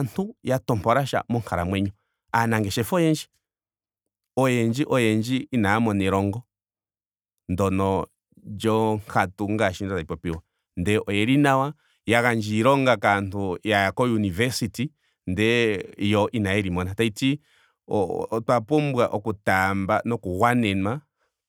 aantu ya tompolasha monkalamwenyo. Aanangeshefa oyendji. oyendji. oyendji inaya mona elongo ndyono lyonkatu ngaashi tayi popiwa. Ndele oyeli nawa. ya gandja iilonga kaantu yaya ko university ndele yo inayeli mona. Tashiti o- otwa pumbwa okutaamba noku gwanenwa